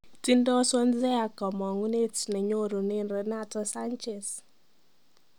Tindo Swansea kamang'unet nenyorunen Renato Sanches.